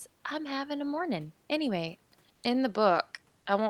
I'm having a morning. Anyway, in the book, I won't